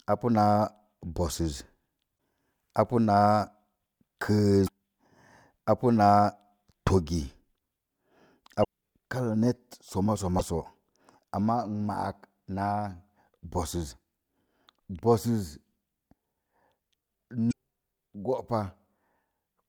a punaa to bosuz a puna kəəz a punaa togi kala net soma soma so, amma i ma'ak na bosuz, bosuz góó pa